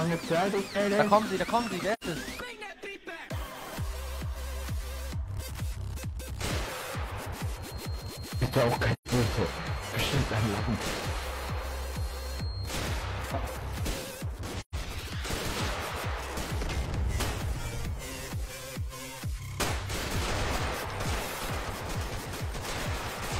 jetzt fertig, ey. Da kommen sie, da kommen sie, wer es? hat ja auch keine Blöße. Bestimmt ein Lachen.